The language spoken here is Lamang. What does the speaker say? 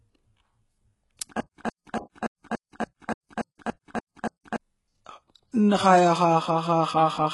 alla na